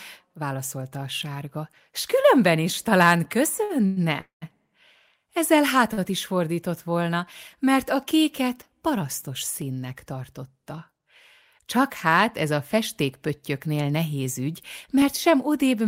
válaszolta a sárga, s különben is talán köszönne. Ezzel hátat is fordított volna, mert a kéket parasztos színnek tartotta. Csak hát ez a festékpöttyöknél nehéz ügy, mert sem odébb